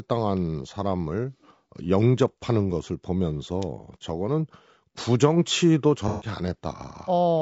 탈당한 사람을 영접하는 것을 보면서 저거는 구정치도 저렇게 안 했다. 어.